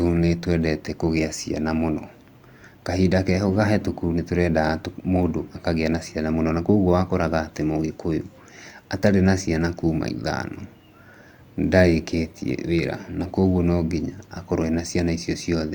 nĩ twendete kũgĩa ciana mũno. Kahinda kehau kahĩtũkũ nĩtũrendaga mũndũ akagĩa na ciana mũno na koguo wakoraga atĩ mũgĩkũyũ atarĩ na ciana kuma ithano, ndarĩkĩtie wĩra na koguo no nginya akorwe ena ciana icio ciothe,